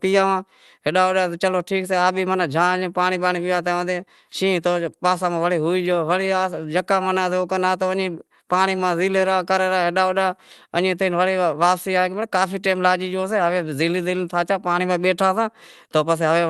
پیئے آواں، چلو ٹھیک سے ای بھی زایا پانڑی بانڑی پیئے تنھن ھوندے شینہں تو پاساں ماہ وڑے ہوئے گیو وڑی یکا ماناں زیوو کر پانڑی ماہ زیلے رہیا ہیڈاں ہوڈاں ائیں تھے وڑے واپسی آوے کہیں ھوے کافی ٹیم لاگی گیو شے پانڑی ماہ زیلے زیلے تھاچا پانڑی ماہ بیٹھا ساں تو پاسے ہوے